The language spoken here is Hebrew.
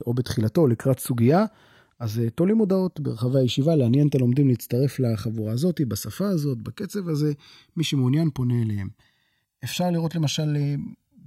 או בתחילתו, לקראת סוגיה, אז תולים הודעות ברחבי הישיבה, לעניין את הלומדים להצטרף לחבורה הזאת, בשפה הזאת, בקצב הזה, מי שמעוניין פונה אליהם. אפשר לראות למשל